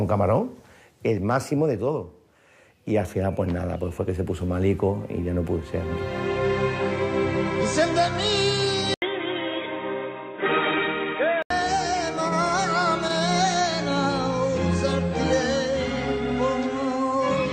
con camarón, el máximo de todo. Y al final, pues nada, pues fue que se puso malico y ya no pude ser.